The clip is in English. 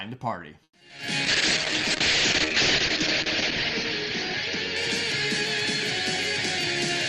to party.